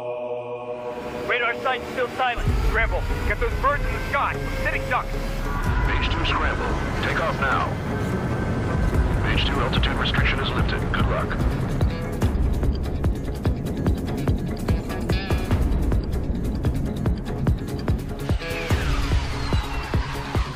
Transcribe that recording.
site still silent. Scramble. Get those birds in the sky. sitting ducks. Mage 2 scramble. Take off now. Mage 2 altitude restriction is lifted. Good luck.